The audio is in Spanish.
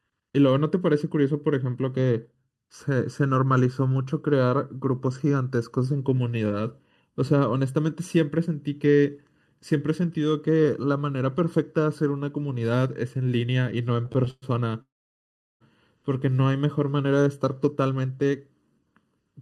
Y luego, ¿no te parece curioso, por ejemplo, que se, se normalizó mucho crear grupos gigantescos en comunidad? O sea, honestamente siempre sentí que, siempre he sentido que la manera perfecta de hacer una comunidad es en línea y no en persona, porque no hay mejor manera de estar totalmente